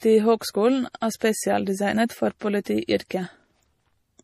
Politihøgskolen er spesialdesignet for politiyrket.